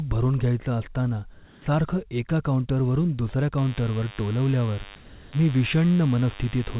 भरून घ्यायचं असताना सारखं एका काऊंटरवरून दुसऱ्या काऊंटरवर टोलवल्यावर मी विषण्ण मनःस्थितीत होतो.